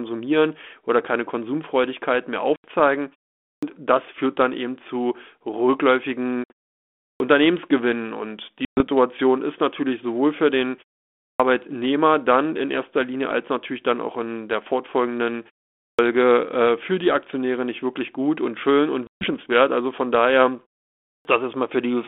konsumieren oder keine Konsumfreudigkeit mehr aufzeigen. Und das führt dann eben zu rückläufigen Unternehmensgewinnen. Und die Situation ist natürlich sowohl für den Arbeitnehmer dann in erster Linie als natürlich dann auch in der fortfolgenden Folge äh, für die Aktionäre nicht wirklich gut und schön und wünschenswert. Also von daher das erstmal für die USA